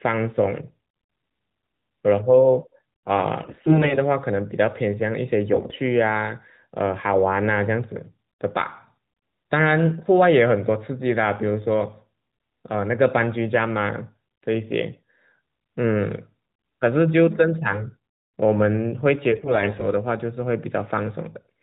放松，然后啊、室内的话可能比较偏向一些有趣啊、呃好玩呐、这样子的吧。当然，户外也有很多刺激的啊比如说呃那个班居家嘛这一些，嗯，可是就正常我们会接触来说的话，就是会比较放松的。